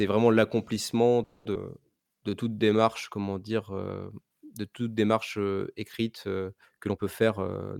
vraiment l'accomplissement de, toute démarche, comment dire, euh, de toute démarche euh, écrite que l'on peut faire,